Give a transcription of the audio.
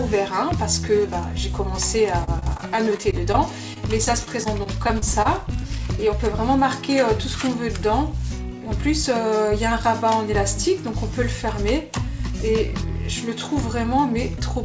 ouvert un parce que bah, j'ai commencé à, noter dedans. Mais ça se présente donc comme ça. Et on peut vraiment marquer euh, tout ce qu'on veut dedans. en plus, il y a un rabat en élastique, donc on peut le fermer. Et je le trouve vraiment, mais trop